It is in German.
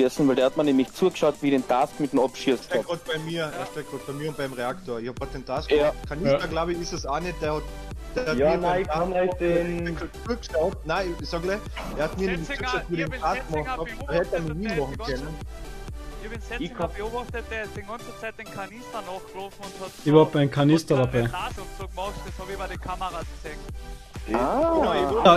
weil der hat man nämlich zugeschaut, wie den Task mit dem Abschießen hat. Er steht gerade bei mir, er steht gerade bei mir und beim Reaktor. Ich habe gerade den Task ja. gemacht. Kanister, ja. glaube ich, ist es auch nicht, der hat der ja, nein, ich kann euch den. Geschaut. Nein, ich sag gleich, er hat mir den Zuschauer für den Part gemacht, er hätte ihn nie machen können. Ich bin Setzinger beobachtet, der ist die ganze Zeit den Kanister nachgelaufen und hat. Ich so hab einen Kanister dabei. Lastzug gemacht, das hab ich bei den Kameras gesehen. Ah, genau, Alter,